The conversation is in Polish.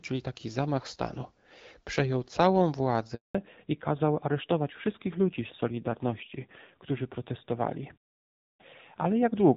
czyli taki zamach stanu. Przejął całą władzę i kazał aresztować wszystkich ludzi z Solidarności, którzy protestowali. Ale jak długo